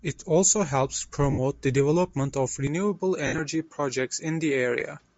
It also helps promote the development of renewable energy projects in the area.